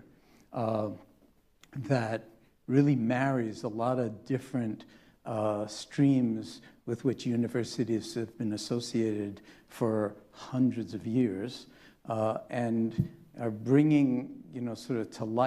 uh, that really marries a lot of different uh, streams with which universities have been associated for hundreds of years uh, and are bringing, you know, sort of to